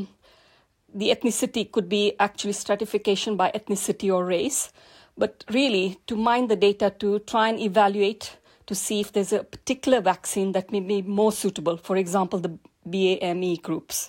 the ethnicity could be actually stratification by ethnicity or race. But really, to mine the data to try and evaluate to see if there's a particular vaccine that may be more suitable, for example, the BAME groups?